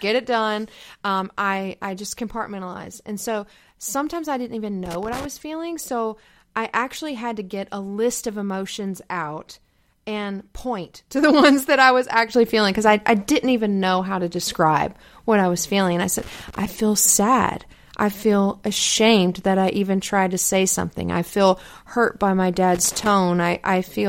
get it done. Um, I, I just compartmentalize. And so sometimes I didn't even know what I was feeling. So I actually had to get a list of emotions out and point to the ones that I was actually feeling because I, I didn't even know how to describe what I was feeling. And I said, I feel sad. I feel ashamed that I even tried to say something. I feel hurt by my dad's tone. I, I feel